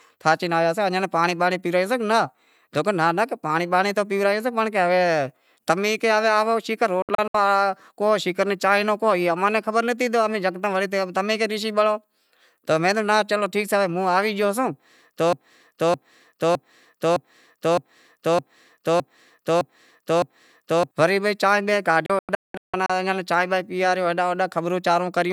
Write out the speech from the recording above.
تھاچی آیا سے ایئاں ناں پانڑی بانڑی پیارسو یاں ناں، تو کہیں ناں ناں پانڑی بانڑی تو پیورایوسیں پنڑ تمیں کہ ہوے آوو روٹلاں ری چانہیں ری سیگر امیں خبر لیتی ڈیو کہ تمیں رشی پڑو، چلو ٹھیک سے موں آوی گیو سوں وری چانہیں بانہیں کاڈھیو ایئاں ناں ہیڈاں ہوڈاں چانہیں بانیہن پیاریو ہیڈاں ہوڈاں خبروں چاروں کریوں